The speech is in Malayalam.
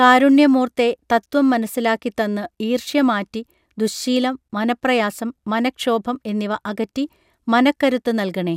കാരുണ്യമൂർത്തേ തത്ത്വം മനസ്സിലാക്കി തന്ന് ഈർഷ്യ മാറ്റി ദുഃശീലം മനഃപ്രയാസം മനഃക്ഷോഭം എന്നിവ അകറ്റി മനഃക്കരുത്ത് നല്കണേ